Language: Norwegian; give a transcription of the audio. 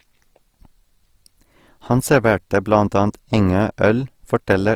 Han serverte blant annet Engø- øl, forteller